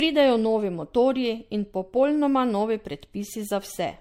Pridejo novi motorji in popolnoma novi predpisi za vse.